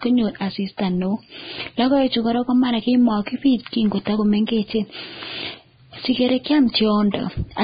asistaa newoo. Logoechu kora komarakimakibiit kin kotokomengechen, sikere kokiam tiondoo ak